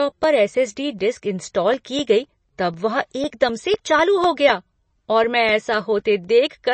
पर SSD. Disk install की गई तब वह एकदम से चालू हो गया और मैं ऐसा होते देख